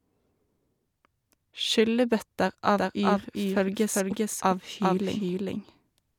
Skyllebøtter av yr følges opp av hyling.